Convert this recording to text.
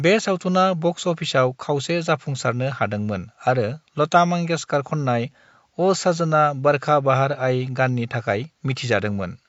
बे सावथुना ब'क्स अफिसआव खावसे-जाफुंसारनो हादोंमोन आरो लता मांगेशकर खननाय "ओ सजना बरखा बहार आई" गाननि थाखाय मिथिजादोंमोन।